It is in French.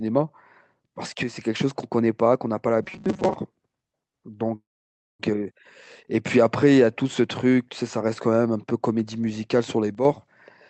cinéma, parce que c'est quelque chose qu'on connaît pas, qu'on n'a pas l'habitude de voir. Donc, euh, et puis après, il y a tout ce truc, tu sais, ça reste quand même un peu comédie musicale sur les bords.